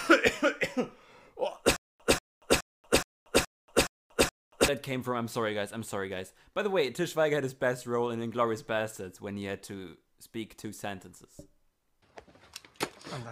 that came from. I'm sorry, guys. I'm sorry, guys. By the way, Till Schweiger had his best role in Inglourious Basterds when he had to speak two sentences. Und ab